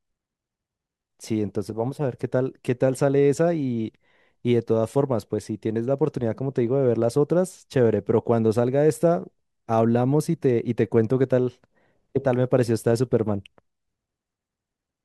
Sí, entonces vamos a ver qué tal, qué tal sale esa y, y de todas formas, pues si tienes la oportunidad, como te digo, de ver las otras, chévere, pero cuando salga esta, hablamos y te, y te cuento qué tal, qué tal me pareció esta de Superman.